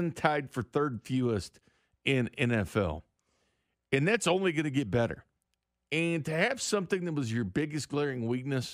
tied for third fewest in NFL. And that's only going to get better. And to have something that was your biggest glaring weakness,